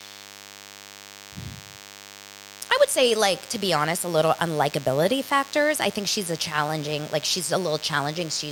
I would say, like, to be honest, a little unlikability factors. I think she's a challenging, like, she's a little challenging. She's,